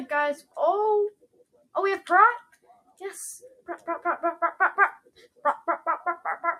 guys. Oh, oh, we have brat. Yes, brat, brat, brat, brat, brat, brat, brat, brat, brat, brat, brat, brat, brat,